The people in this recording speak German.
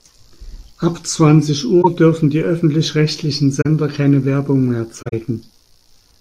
Ab zwanzig Uhr dürfen die öffentlich-rechtlichen Sender keine Werbung mehr zeigen.